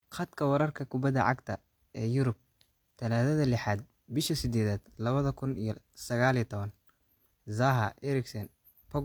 Khadka wararka kubbada cagta ee Yurub Talaadada lixaad bisha sideedad lawadha kun iyo saqal iyo tawan: Zaha, Eriksen,